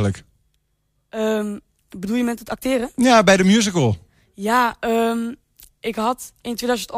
eigenlijk? Um, bedoel je met het acteren? Ja, bij de musical. Ja, ehm, ik had in